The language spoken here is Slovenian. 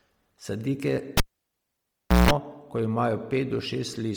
Sadike ko imajo pet do šest